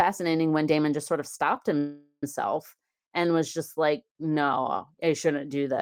fascinating when Daemon just sort of stopped himself and was just like, "No, I shouldn't do